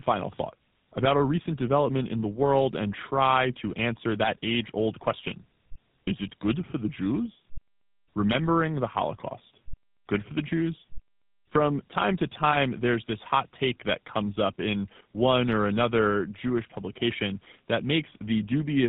final thought about a recent development in the world and try to answer that age old question Is it good for the Jews? Remembering the Holocaust. Good for the Jews? From time to time, there's this hot take that comes up in one or another Jewish publication that makes the dubious